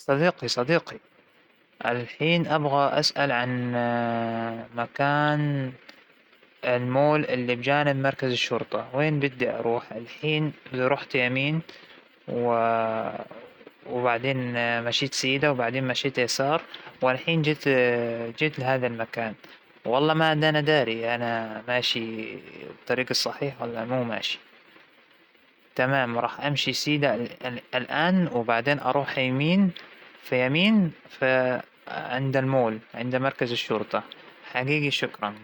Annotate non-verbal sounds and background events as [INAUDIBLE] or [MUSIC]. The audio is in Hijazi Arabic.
مرحبا أبغي أسأل عن أقرب مركزشرطة هون، لأني جديد بالمكان، [HESITATION] ما سبق وزرته [HESITATION] و [HESITATION] محتاج اروحلهم لانه ضاع منى شيء وأبغى ابلغهم، [HESITATION] لو فيك تساعدني بيكون